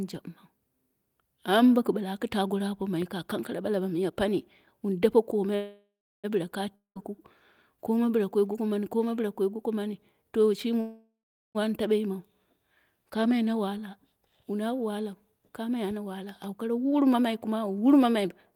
jabimau. Amma boku bale aku ta goro apomaiwu, kan kama kare bala ma miya pani, wun dape komai bla ka tikeku koma bla koi goko mani, koma nbla kai goko mani. To shimi wan taba yimau, kamai na wahala, wuni au wahalau, kamai ana wahala, au koro wurmamai kuma au wurmamai